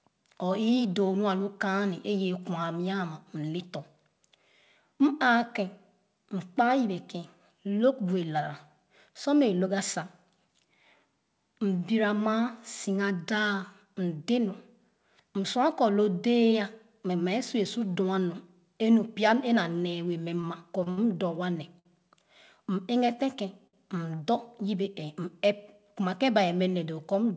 or ii doo mu alu kaani e i yee kwan mia ama mle tɔ̄ m aa ken mkpaa yebe ken lōg bu ɛ lala sor mɛ log ga sa mbira maa siga daa m de nu m sua kɔ lo dɛɛ a mɛ mɛɛ su'a su dɔ'a nu e nu pya na nee bee mɛ maa kɔ m dɔ wa nee m egbe ten ghɛ m do ye be ɛɛ kuma ken baa mɛ nee doo kɔ m